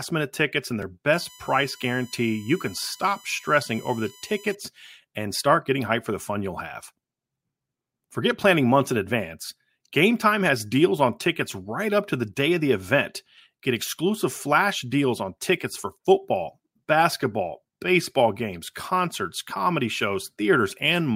minute tickets and their best price guarantee, you can stop stressing over the tickets and start getting hyped for the fun you'll have. Forget planning months in advance. Game Time has deals on tickets right up to the day of the event. Get exclusive flash deals on tickets for football, basketball, baseball games, concerts, comedy shows, theaters, and